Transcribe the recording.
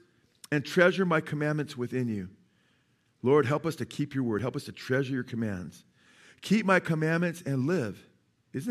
and treasure my commandments within you. Lord, help us to keep your word. Help us to treasure your commands. Keep my commandments and live. Isn't